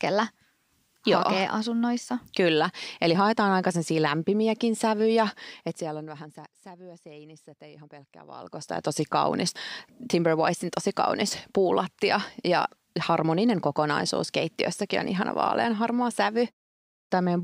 hetkellä Joo. hakee asunnoissa. Kyllä, eli haetaan aika lämpimiäkin sävyjä, että siellä on vähän sä- sävyä seinissä, ettei ihan pelkkää valkoista ja tosi kaunis. Timberwisein tosi kaunis puulattia ja harmoninen kokonaisuus keittiössäkin on ihana vaalean harmaa sävy tämmöinen